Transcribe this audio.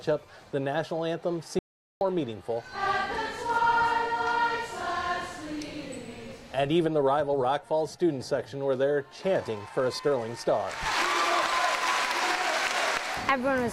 The national anthem seemed more meaningful. And even the rival Rock Falls student section were there chanting for a Sterling star. Everyone was